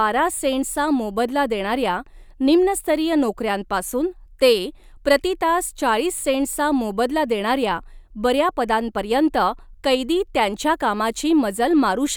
बारा सेंट्सचा मोबदला देणाऱ्या निम्न स्तरीय नोकऱ्यांपासून ते प्रति तास चाळीस सेंट्सचा मोबदला देणाऱ्या बऱ्या पदांपर्यंत कैदी त्यांच्या कामाची मजल मारू